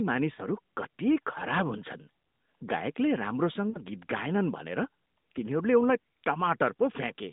मानिसहरू कति खराब हुन्छन्। गायकले राम्रोसँग गीत गाएनन् भनेर तिनीहरूले उनलाई टमाटर पो फ्याँके।